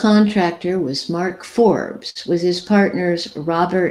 contractor was Mark Forbes, with his partners, Robert